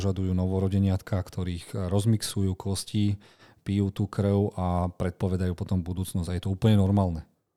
požadujú novorodeniatka, ktorých rozmixujú kosti, pijú tú krv a predpovedajú potom budúcnosť. A je to úplne normálne